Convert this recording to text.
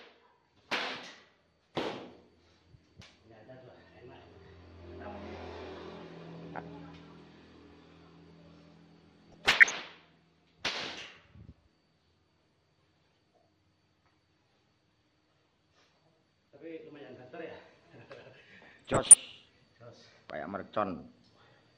Nggak ada tuh, enak. tapi lumayan datar ya jos jos kayak mercon